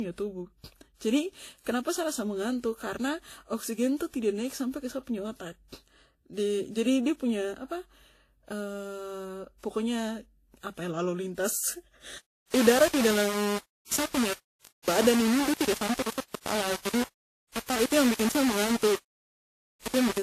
tubuh jadi kenapa sa rasa mengantuk karena oksigen itu tidak naik sampe ke sa pu otak di jadi de punya apa pokoknya apa lalu lintas udara di dalam sa punya badan ini de tidak sampe ke sap kepala jadi apa itu yang bikin sa mengantuk itu yang bikin